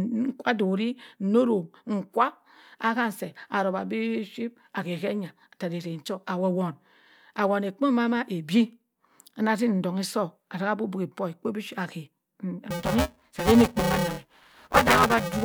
kwadori nurong nkwa ahanse arawa abi ship ageh heyan he irek cho awoni ekpo bamma ebeh ana timi ntonghr soh ataghe abubube poh ekpi bi ship age ntonghi seh beh meh kpong nem eh odaho bah aduk